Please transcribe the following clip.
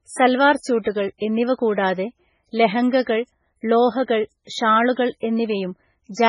സൽവാർ സ്യൂട്ടുകൾ എന്നിവ കൂടാതെ, ലെഹംഗകൾ, ളോഹകള്‍, ഷാളുകൾ, എന്നിവയും